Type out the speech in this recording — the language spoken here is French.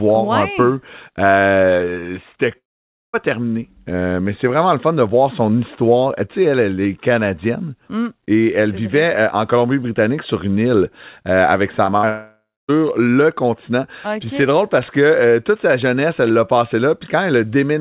voir un peu euh, c'était pas terminé. Euh, mais c'est vraiment le fun de voir son histoire. Euh, tu sais, elle, elle est canadienne mm. et elle vivait euh, en Colombie-Britannique sur une île avec sa mère. sur le continent. Puis c'est drôle parce que toute sa jeunesse, elle l'a passé là. Puis quand elle a déménagé